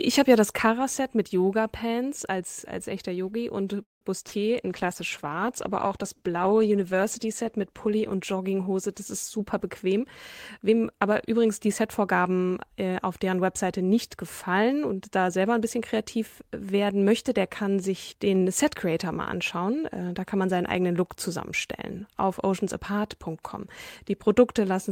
Ich habe ja das Kara-Set mit Yoga-Pants als, als echter Yogi und Bustier in Klasse Schwarz, aber auch das blaue University-Set mit Pulli und Jogginghose. Das ist super bequem. Wem aber übrigens die Setvorgaben äh, auf deren Webseite nicht gefallen und da selber ein bisschen kreativ werden möchte, der kann sich den Set Creator mal anschauen. Äh, da kann man seinen eigenen Look zusammenstellen auf oceansapart.com. Die Produkte lassen